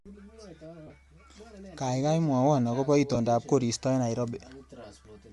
Gaigai mwawon agoba itondab koristo eng Nairobi